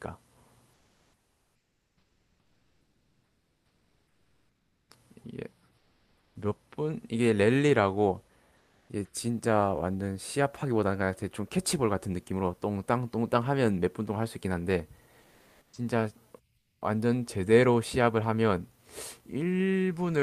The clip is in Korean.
이게 몇 분, 이게 랠리라고 얘 진짜 완전 시합하기보다는 그냥 대충 캐치볼 같은 느낌으로 똥땅 똥땅 하면 몇분 동안 할 수 있긴 한데 진짜 완전 제대로 시합을 하면 1분을